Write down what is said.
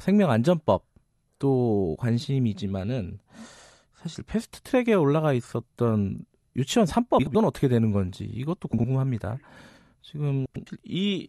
생명안전법도 관심이지만은 사실 패스트 트랙에 올라가 있었던 유치원 3법 이건 어떻게 되는 건지 이것도 궁금합니다. 지금 이